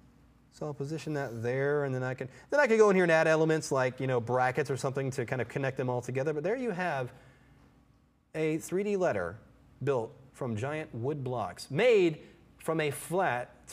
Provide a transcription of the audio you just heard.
So I'll position that there, and then I can then I can go in here and add elements like you know brackets or something to kind of connect them all together. But there you have a 3D letter built from giant wood blocks, made from a flat